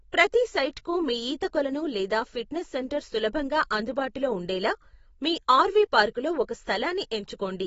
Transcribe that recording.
ప్రతి సైట్కు మీ ఈత కొలను లేదా ఫిట్నెస్ సెంటర్ సులభంగా అందుబాటులో ఉండేలా మీ ఆర్వీ పార్కులో ఒక స్థలాన్ని ఎంచుకోండి.